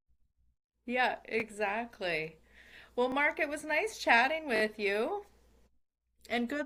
Yeah, exactly. Well, Mark, it was nice chatting with you, and good